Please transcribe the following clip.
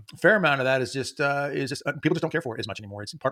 fair amount of that is just uh, is just uh, people just don't care for it as much anymore. It's part,